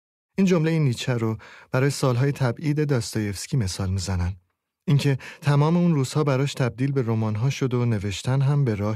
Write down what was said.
این جمله نیچه رو برای سالهای تبعید داستایفسکی مثال میزنن. اینکه تمام اون روزها براش تبدیل به رمانها شد و نوشتن هم به راهی